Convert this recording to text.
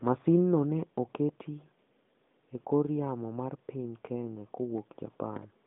Masinno ne oketi e kor yamo mar piny Kenya kowuok Japan.